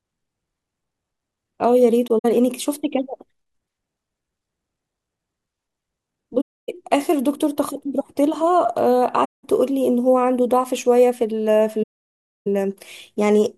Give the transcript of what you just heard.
أه يا ريت والله لأنك شفت بصي اخر دكتور تخاطب رحت لها آه، قعدت تقول لي ان هو عنده ضعف شويه في ال- في ال يعني